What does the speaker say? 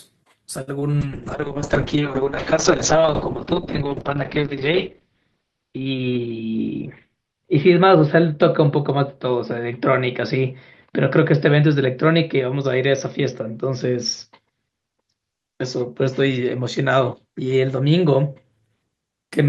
o sea, algún, algo más tranquilo en alguna casa. El sábado, como tú, tengo un pana que es DJ y, y sí, es más, o sea, él toca un poco más de todo, o sea, de electrónica, sí, pero creo que este evento es de electrónica y vamos a ir a esa fiesta, entonces, eso, pero estoy emocionado. Y el domingo, que me